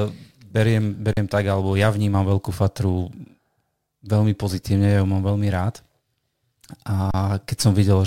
beriem, beriem tak, alebo ja vnímam veľkú fatru veľmi pozitívne, ja ju mám veľmi rád. A keď som videl,